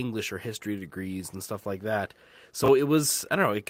English or history degrees and stuff like that. So it was, I don't know, it